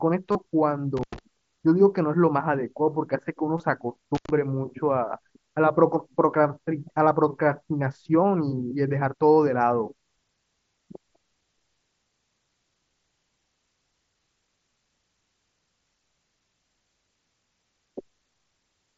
con esto cuando... Yo digo que no es lo más adecuado porque hace que uno se acostumbre mucho a la, proco- procrastri- a la procrastinación y, y el dejar todo de lado.